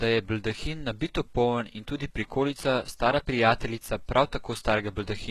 da je baldahin nabito poln in tudi prikolica, stara prijateljica prav tako starega baldahina,